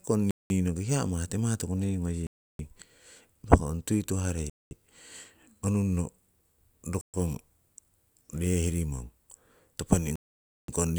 konninoki hiya amah timah tokunoi ngoying. Impako ong tuituharei onunno rokong yehirimong toponing konnimo